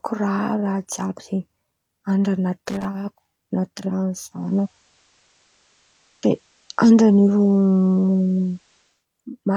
raha raha jiàby zen̈y, andra natirahako, natirahany zanako, de anadran̈io